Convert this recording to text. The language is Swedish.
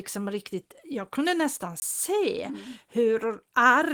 liksom riktigt, jag kunde nästan se hur arg